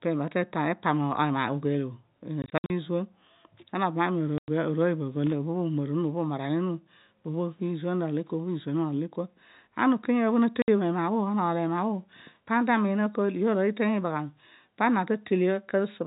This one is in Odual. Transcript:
epam arooy obho mezo akar izuan, ama obham io aghol apol obho umor ami or obho umora mi din obho ip izuan orol ebua obho po bhi izuanio morol ekua, ana okanya ooy obho na teliom ema obho ana oola ema obho, pana ta miin okol, anim arooy iteeny ibaghami pa ana ta telian akar osobh